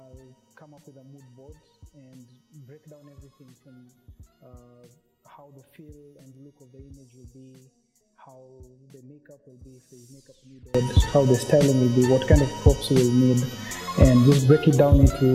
I'll come up with a mood board and break down everything from uh, how the feel and look of the image will be how the makeup will be if there is makeup needed, how the styling will be, what kind of props we'll need, and just break it down into